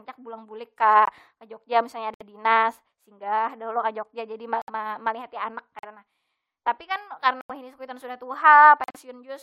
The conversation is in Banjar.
rancak pulang bulik ka- ka jogja misalnya dinas, singgah dahulu ka jogja. Jadi malihati anak kaytu nah. Tapi kan karena wahini kuitan sudah tuha, pensiun jua